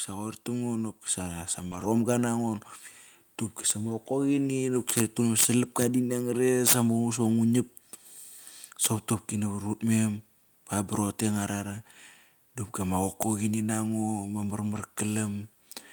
qoit tam ngo nopsa ma romga nango, nopkisa ma qokoqini slapka dini angares ama qurungas iva ngu nap, sop dopki navar ut mem, ba ba roqote nga rara. Dopkia ma qoqoqini nango, ma marmar kalam.